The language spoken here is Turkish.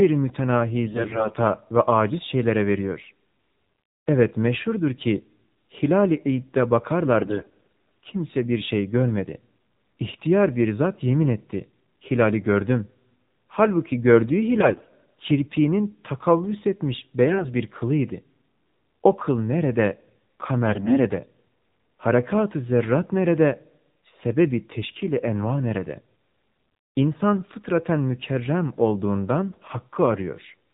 mütenahi zerrata ve aciz şeylere veriyor? Evet meşhurdur ki hilal-i idde bakarlardı, kimse bir şey görmedi. İhtiyar bir zat yemin etti, hilali gördüm. Halbuki gördüğü hilal kirpiğinin takavvüs etmiş beyaz bir kılıydı. O kıl nerede, kamer nerede, harekat-ı zerrat nerede, sebebi teşkili enva nerede? İnsan fıtraten mükerrem olduğundan hakkı arıyor.